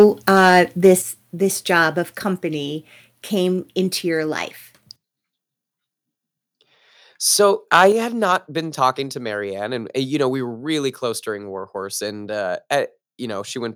uh, this this job of company came into your life. So I had not been talking to Marianne, and you know we were really close during Warhorse, and uh, at, you know, she went